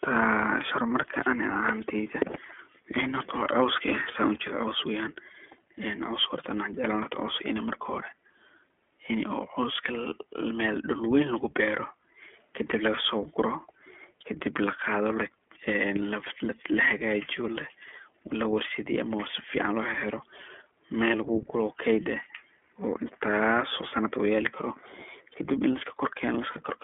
meshan hormarka Ina hoorta xooska xooska waxanjeclani ini oo xooska dull weyn lagu beeroh kadib laga sogoroh, kadib laqaatoh ee lahakajeeyoh, la warshdeeyoh sufican lo xeerxeroh, meel lagu koroh oo keeyt eeh midas oo intaas sano yaali karoh, kadib ini liskorkeenoh, marka